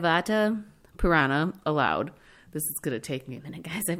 Bhagavata Purana, aloud. This is going to take me a minute, guys. I've